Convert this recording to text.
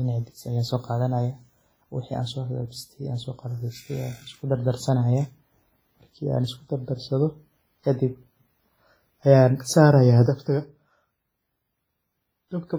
sameynaya. Digsi ayan soqadanaya wixi an sohagjiste ayan iskudardarsanaya marki an iskudardarsado kadib ayan saraya dabka, dabka